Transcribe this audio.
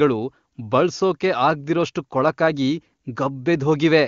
ಬಳ್ಸೋಕೇ ಆಗ್ದಿರೋಷ್ಟು ಕೊಳಕಾಗಿ, ಗಬ್ಬೆದ್ದ್ಹೋಗಿವೆ.